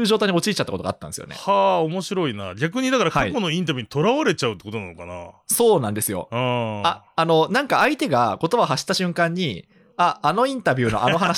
いう状態に陥っちゃったことがあったんですよね。はあ、面白いな。逆にだから過去のインタビューにとらわれちゃうってことなのかな、はい、そうなんですよ。あ、あの、なんか相手が言葉を発した瞬間に、あ、あのインタビューのあの話